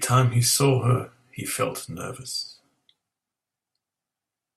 time he saw her, he felt nervous.